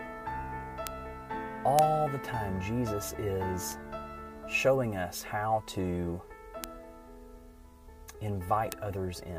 All the time, Jesus is showing us how to invite others in,